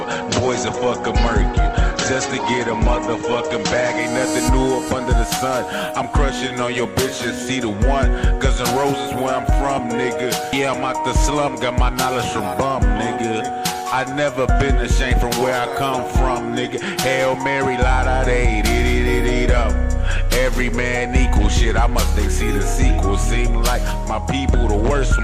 Boys are fucking murky just to get a motherfucking bag. Ain't nothing new up under the sun. I'm crushing on your bitches, see the one. Cause in Roses where I'm from, nigga. Yeah, I'm out the slum, got my knowledge from bum, nigga. I never been ashamed from where I come from, nigga. Hail Mary, light da day, dee it, dee it up. Every man equal, shit. I must they see the sequel. Seem like my people the worst